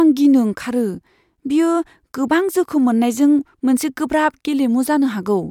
आं गिनो ओंखारो, बेयो गोबां जोखोम मोननायजों मोनसे गोब्राब गेलेमु जानो हागौ।